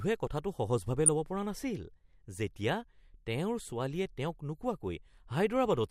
কথাটো সহজভাৱে ল'ব পৰা নাছিল যেতিয়া তেওঁৰ ছোৱালীয়ে তেওঁক নোকোৱাকৈ হায়দৰাবাদত